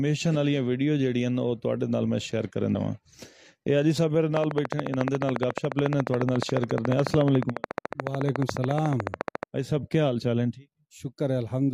वाली वीडियो जो थोड़े तो मैं शेयर कर रहा ये अजी साहब मेरे नाल बैठे इन्होंने गप शप लें थोड़े तो शेयर कर दें असलम वालेकुम सलाम अजी साहब क्या हाल चाल है ठीक शुक्र है